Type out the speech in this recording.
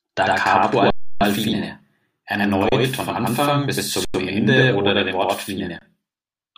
Da Capo al fine: Erneut von Anfang bis zum Ende oder dem Wort "fine".